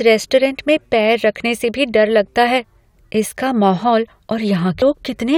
Restaurant में पैर रखने से भी डर लगता है। इसका माहौल और यहाँ लोग कितने